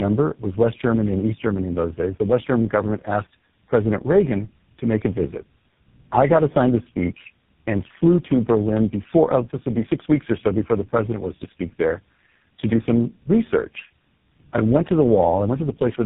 remember, it was West Germany and East Germany in those days, the West German government asked President Reagan to make a visit. I got assigned the speech and flew to Berlin before, oh, this would be six weeks or so before the president was to speak there, to do some research. I went to the wall, I went to the place where